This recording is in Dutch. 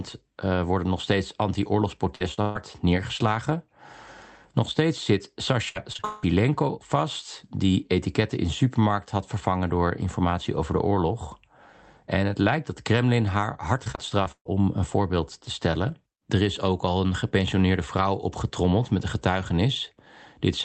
eh, worden nog steeds anti-oorlogsprotesten hard neergeslagen. Nog steeds zit Sasha Skochilenko vast, die etiketten in supermarkt had vervangen door informatie over de oorlog. En het lijkt dat de Kremlin haar hard gaat straffen om een voorbeeld te stellen. Er is ook al een gepensioneerde vrouw opgetrommeld met een getuigenis. Dit is